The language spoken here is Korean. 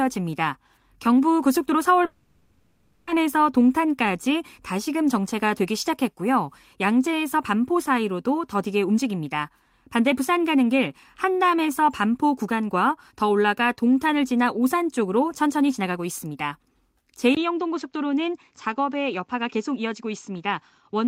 살펴집니다. 경부 고속도로 서울 오산에서 동탄까지 다시금 정체가 되기 시작했고요. 양재에서 반포 사이로도 더디게 움직입니다. 반대 부산 가는 길 한남에서 반포 구간과 더 올라가 동탄을 지나 오산 쪽으로 천천히 지나가고 있습니다. 제2영동고속도로는 작업의 여파가 계속 이어지고 있습니다. 원주